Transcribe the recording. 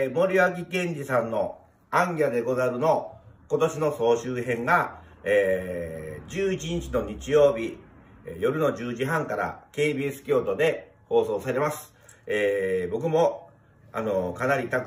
ー、森脇健二さんのアンギャでござるの今年の総集編が、えー、11日の日曜日、夜の10時半から KBS 京都で放送されます。えー、僕も、あの、かなりたく